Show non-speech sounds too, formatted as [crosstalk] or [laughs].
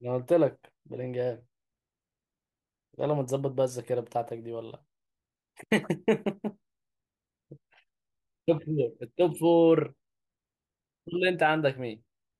انا قلت لك بلينجهام يلا ما تظبط بقى الذاكرة بتاعتك دي ولا التوب [laughs] فور التوب فور اللي انت عندك مين